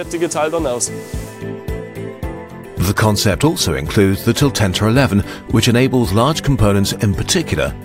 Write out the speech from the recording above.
The concept also includes the Tiltenta 11, which enables large components in particular,